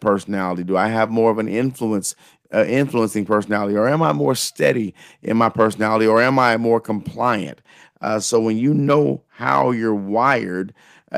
personality? Do I have more of an influence? Uh, influencing personality, or am I more steady in my personality, or am I more compliant? Uh, so, when you know how you're wired, uh,